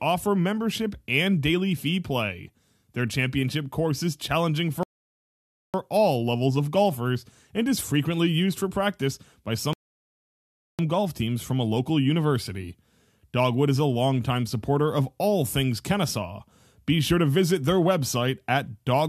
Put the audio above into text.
offer membership and daily fee play. Their championship course is challenging for all levels of golfers and is frequently used for practice by some golf teams from a local university. Dogwood is a longtime supporter of all things Kennesaw. Be sure to visit their website at